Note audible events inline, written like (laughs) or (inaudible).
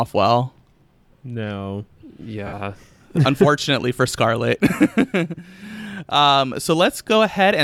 off well. No. Yeah. Unfortunately for Scarlet. (laughs) Um, so let's go ahead and